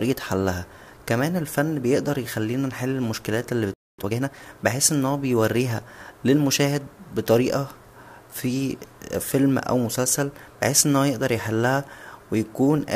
طريقة حلها كمان الفن بيقدر يخلينا نحل المشكلات اللى بتواجهنا بحيث ان هو بيوريها للمشاهد بطريقه فى فيلم او مسلسل بحيث ان هو يقدر يحلها و يكون